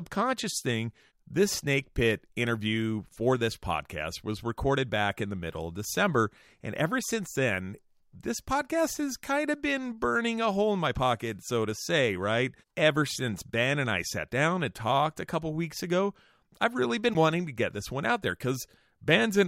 subconscious thing. This snake pit interview for this podcast was recorded back in the middle of December. And ever since then, this podcast has kind of been burning a hole in my pocket, so to say, right? Ever since Ben and I sat down and talked a couple weeks ago, I've really been wanting to get this one out there because Ben's an